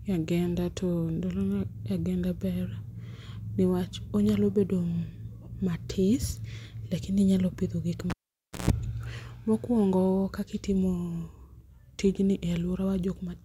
e agenda, to ndolo e agenda ber niwach onyalo bedo matis lakini[s] inyalo pidho gik Mokuongo kaka itimo tijni jokma